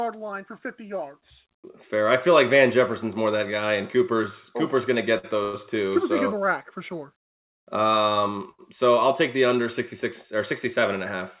yard line for 50 yards. That's fair. I feel like Van Jefferson's more that guy, and Cooper's oh. Cooper's going to get those too. Cooper's so. going to get the rack for sure. Um, so I'll take the under 66 or 67 and a half